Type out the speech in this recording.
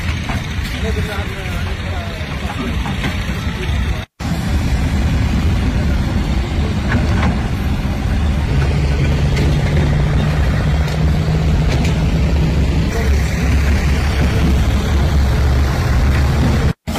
Thank you.